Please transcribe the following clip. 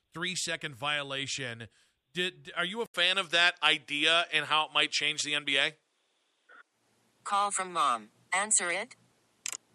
three second violation. Did are you a fan of that idea and how it might change the NBA? Call from mom. Answer it.